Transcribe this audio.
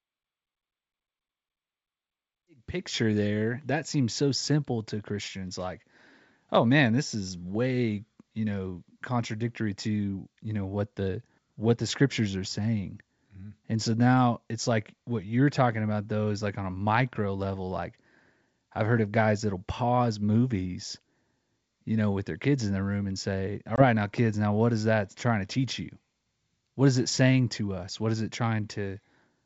you're you're talking about a, a like the big picture there. That seems so simple to Christians. Like, oh man, this is way you know contradictory to you know what the what the scriptures are saying Mm-hmm. And so now it's like what you're talking about though is like on a micro level. Like I've heard of guys that'll pause movies, you know, with their kids in the room and say, "All right, now kids, now what is that trying to teach you? What is it saying to us? What is it trying to